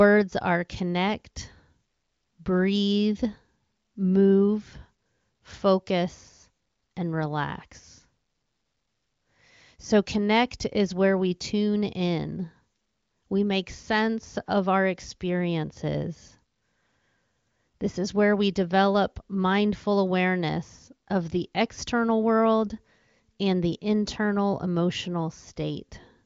words are connect, breathe, move, focus, and relax. So, connect is where we tune in. We make sense of our experiences. This is where we develop mindful awareness of the external world and the internal emotional state.